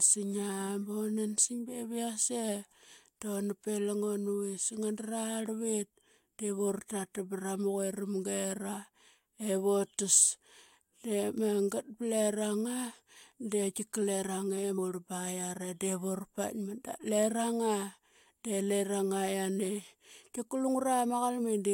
a a. Bunansing bev yiase duna pilang unuvis. Ngan drlarlvit div ura tatam bara ma quiram gera ivutas. Dep magat da larenga aa det tika lareng i murl ba yiara, div ura paikmat. Da lerang aa de lerang aa yiane. Tika lungura ma qalmin de